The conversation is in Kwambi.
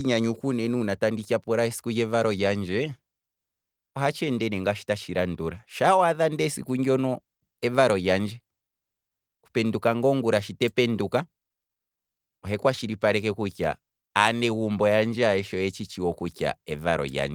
nyanyukwa uunene una tandi tyapula evalo lyandje, ohatsheende ngaashi tatshi talundalu, shaa wadha ngaa esiku ndono evalo, okupenduka nga ongula shi tependuka, ohe kwashilipaleke kutya, aanegumbo yandje ayeshe oye tshitshi wo kutya evalo lyandje,